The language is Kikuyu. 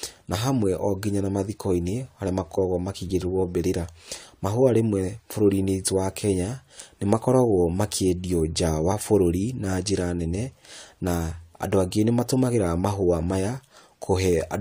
na hamwe o nginya na mathiko-inĩ harĩa makoragwo makĩigĩrĩrwo mbĩrĩra. Mahũa rĩmwe bũrũri-inĩ witũ wa Kenya nĩ makoragwo makĩendio nja wa bũrũri na njĩra nene. Na andũ angĩ nĩ matũmagĩra mahũa maya kũhe andũ